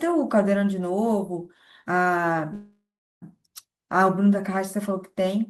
ter o Cadeirão de novo, a, a o Bruno da Carrasco você falou que tem,